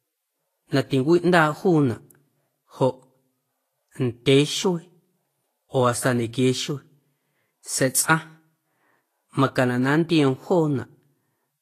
na tincwiꞌndaaꞌ juunaꞌ joꞌ ndyee xuee oo hasta ñequiee xuee sa̱a̱ tsꞌaⁿ macaⁿnaꞌ na nntioom joonaꞌ